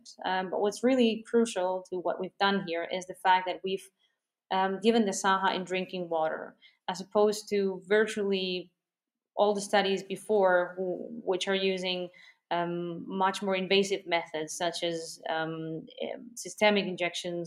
Um, but what's really crucial to what we've done here is the fact that we've um, given the Saha in drinking water as opposed to virtually all the studies before which are using um, much more invasive methods such as um, um, systemic injections